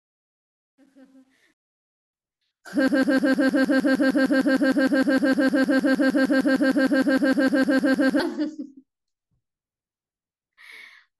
á